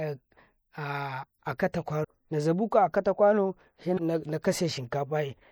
ayan aka to ƙano zibu akata kano zibu ƙono suna kasa sinkafane